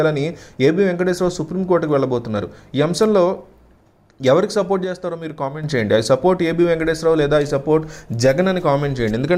చేయాలని ఏబీ వెంకటేశ్వరరావు సుప్రీంకోర్టుకు వెళ్ళబోతున్నారు ఈ అంశంలో ఎవరికి సపోర్ట్ చేస్తారో మీరు కామెంట్ చేయండి ఐ సపోర్ట్ ఏబీ వెంకటేశ్వరరావు లేదా ఐ సపోర్ట్ జగన్ అని కామెంట్ చేయండి ఎందుకంటే